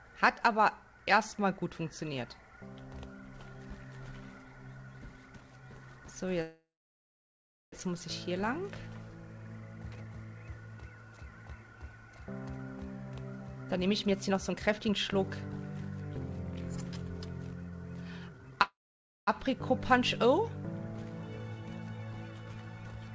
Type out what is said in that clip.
Hat aber erstmal gut funktioniert. So, jetzt muss ich hier lang. Dann nehme ich mir jetzt hier noch so einen kräftigen Schluck Apricot Punch O.